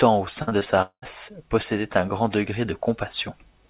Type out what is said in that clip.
au sein de sa race, possédait un grand degré de compassion.